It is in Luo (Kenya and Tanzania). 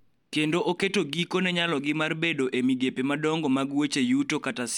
Kendo oketo giko ne nyalogi mar bedo e migepe madongo mag weche yuto kata